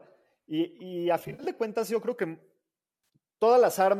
Y, a final de cuentas, yo creo que todas las armas